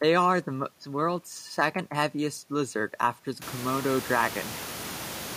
They are the world's second-heaviest lizard, after the Komodo dragon.